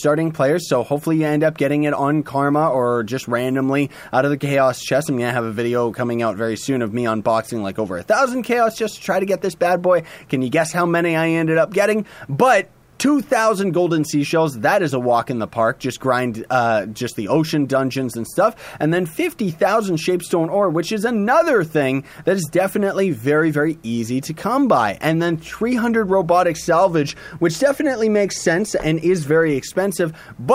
starting players. So hopefully you end up getting it on Karma or just randomly out of the Chaos chest. I'm going to have a video coming out very soon of me unboxing like over a thousand Chaos chests to try to get this bad boy. Can you guess how many? I ended up getting, but 2,000 golden seashells. That is a walk in the park. Just grind uh, just the ocean dungeons and stuff. And then 50,000 shapestone ore, which is another thing that is definitely very, very easy to come by. And then 300 robotic salvage, which definitely makes sense and is very expensive. But